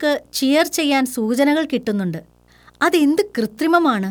Cheer‍ ചെയ്യാന്‍ സൂചനകൾ കിട്ടുന്നുണ്ട്, അതെന്ത് കൃത്രിമമാണ്.